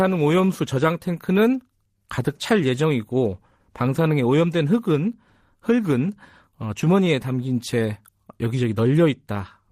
오염수 저장 탱크는 가득 찰 예정이고 방사능에 오염된 흙은 흙은 어, 주머니에 담긴 채 여기저기 널려 있다.